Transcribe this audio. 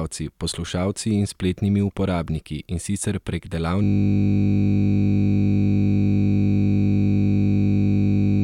poslušalci in spletnimi uporabniki, in sicer prek delavnic,